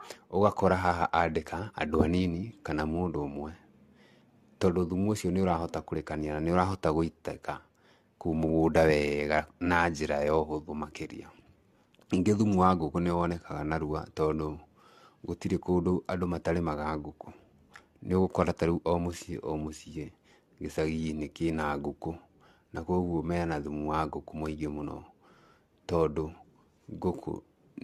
ũgakora haha andĩka andũ anini kana mũndũ ũmwe tndũ thumu ũcio nĩ ũrahota kũrekania na nĩ ũrahota gũitĩka kũu mũgũnda wega na njĩra ya ũhũthũ makĩria. Ningĩ thumu wa ngũkũ nĩ wonekaga narua tondũ, gũtirĩ kũndũ andũ matarĩmaga ngũkũ, nĩũgũkora ta rĩu o mũciĩ o mũciĩ gĩcagi-inĩ kĩna ngũkũ, na koguo mena thumu wa ngũkũ mũingĩ mũno tondũ ngũkũ